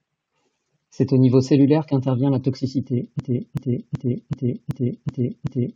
C'est au niveau cellulaire qu'intervient la toxicité et